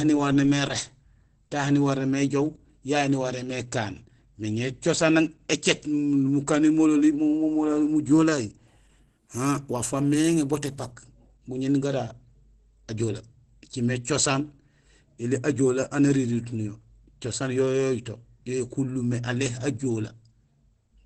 niwaréén mé iré, tahé niwaréén mé ijoow, yayé niwaréén mé ikaan. Mais nang cosaan écéét, mukaninay mololi mujooleey han waaf waméŋé boot épak guñéén gara ajoolee. Ēcimé cosaan éli ajoolee aan arérihut niyo; cosaan yo yo uyuto yo yékulumé alé ajoolee.